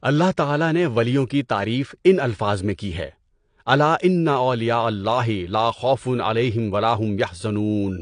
اللہ تعالیٰ نے ولیوں کی تعریف ان الفاظ میں کی ہے: أَلاَ إِنَّ أَوْلِيَاءَ اللهِ لاَ خَوْفٌ عَلَيْهِمْ وَلاَ هُمْ يَحْزَنُونَ.